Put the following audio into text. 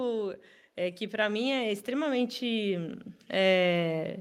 é, que para mim é extremamente é,